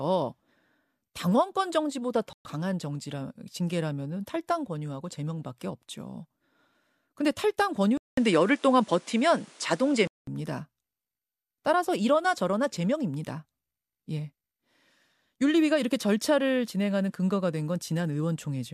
당원권 정지보다 더 강한 정지라 징계라면은 탈당 권유하고 제명밖에 없죠. 근데 탈당 권유했는데 열흘 동안 버티면 자동 제명입니다. 따라서 이러나 저러나 제명입니다. 예. 윤리위가 이렇게 절차를 진행하는 근거가 된 건 지난 의원총회죠.